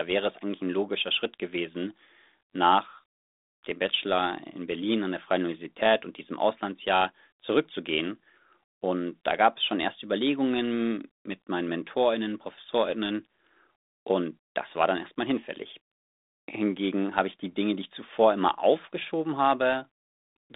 da wäre es eigentlich ein logischer Schritt gewesen, nach dem Bachelor in Berlin an der Freien Universität und diesem Auslandsjahr zurückzugehen. Und da gab es schon erste Überlegungen mit meinen MentorInnen, ProfessorInnen und das war dann erstmal hinfällig. Hingegen habe ich die Dinge, die ich zuvor immer aufgeschoben habe,